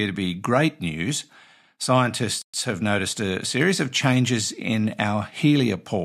to be great news. Scientists have noticed a series of changes in our heliopause